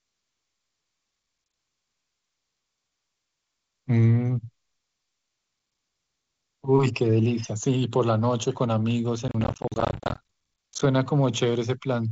Mm, Uy, qué delicia. Sí, y por la noche con amigos en una fogata. Suena como chévere ese plan.